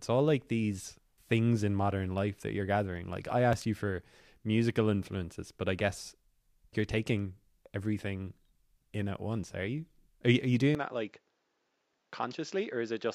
It's all like these things in modern life that you're gathering. Like I asked you for musical influences, but I guess you're taking everything in at once, are you? Are you, are you doing that like consciously, or is it just